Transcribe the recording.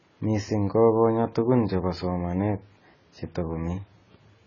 Mising ko konya tugun chebo somanet che takomi